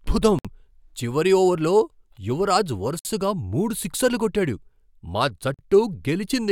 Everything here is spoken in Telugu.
అద్భుతం! చివరి ఓవర్లో యువరాజ్ వరుసగా మూడు సిక్సర్లు కొట్టాడు, మా జట్టు గెలిచింది.